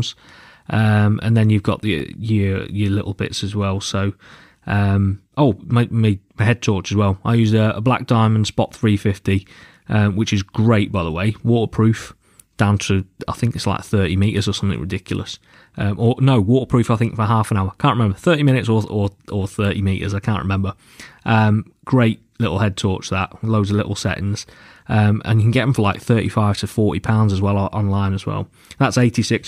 um, and then you've got the, your your little bits as well. So, um, oh, my, my, my head torch as well. I use a, a Black Diamond Spot 350, um, uh, which is great by the way, waterproof down to I think it's like 30 meters or something ridiculous. Um, or no, waterproof I think for half an hour. Can't remember 30 minutes or or, or 30 meters. I can't remember. Um, great little head torch that loads of little settings. Um, and you can get them for like 35 to 40 pounds as well online as well. That's 86